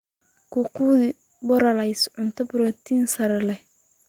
Ku quudi broilers cunto borotiin sare leh.